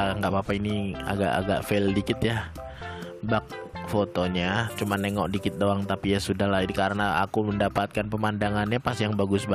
lah, nggak apa-apa ini agak-agak fail dikit ya. Bak fotonya, cuma nengok dikit doang tapi ya sudahlah ini karena aku mendapatkan pemandangannya pas yang bagus